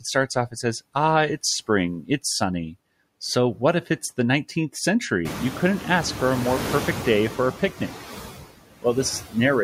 starts off. It says, "Ah, it's spring. It's sunny." So what if it's the 19th century? You couldn't ask for a more perfect day for a picnic. Well, this narrator